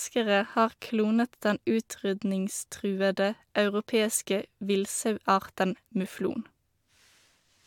forskere har klonet den utrydningstruede europeiske villsauarten muflon.